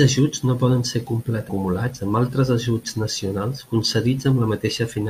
ajuts no poden ser completats acumulats amb altres ajuts nacionals concedits amb la mateixa